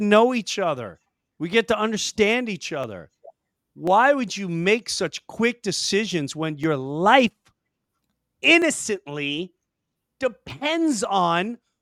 know each other, we get to understand each other. Why would you make such quick decisions when your life innocently depends on